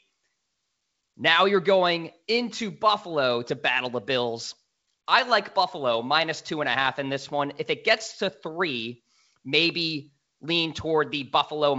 Now you're going into Buffalo to battle the Bills I like Buffalo minus two and a half in this one. If it gets to three, maybe lean toward the Buffalo